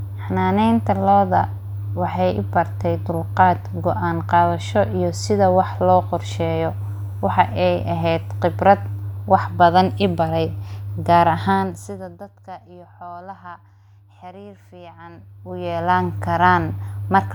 xananeynta loo'da waxay ibarte dulqad, go'an qadasho iyo sidaa wax loqorsheyo waxa ay ehed qibrad badaan ibare gar aahan sidaa dadka iyo xolaha xarir fican uyelani karan marka